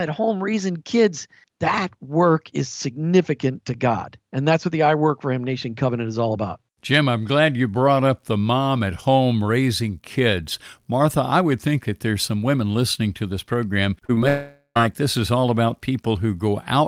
at home raising kids. That work is significant to God. And that's what the I Work for Him Nation covenant is all about. Jim, I'm glad you brought up the mom at home raising kids. Martha, I would think that there's some women listening to this program who may like this is all about people who go out